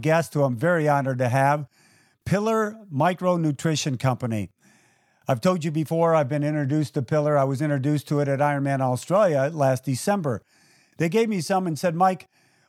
guest, who I'm very honored to have, Pillar Micronutrition Company. I've told you before, I've been introduced to Pillar. I was introduced to it at Ironman Australia last December. They gave me some and said, Mike,